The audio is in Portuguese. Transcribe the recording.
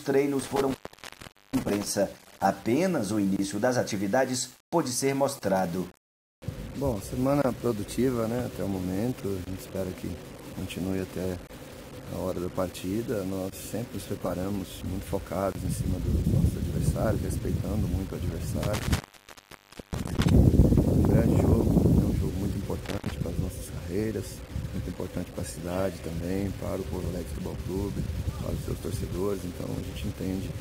treinos imprensa. Apenas o início das atividades pôde ser mostrado. Bom, semana produtiva, né, até o momento. A gente espera que continue até a hora da partida. Nós sempre nos preparamos muito focados em cima dos nossos adversários, respeitando muito o adversário. de um grande jogo, é um jogo muito importante para as nossas carreiras, muito importante para a cidade também, para o Pouso Alegre Futebol Clube, para os seus torcedores. Então a gente entende